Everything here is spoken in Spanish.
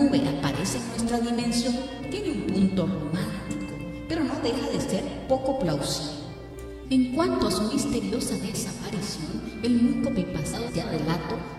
nube aparece en nuestra dimensión tiene un punto romántico deja de ser poco plausible. En cuanto a su misteriosa desaparición, el muy copipasteado relato